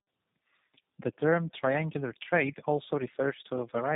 The term "triangular trade" also refers to a variety